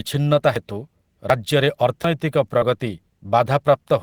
ବିଚ୍ଛିନ୍ନତା ହେତୁ ରାଜ୍ୟରେ ଅର୍ଥନୈତିକ ପ୍ରଗତି ବାଧାପ୍ରାପ୍ତ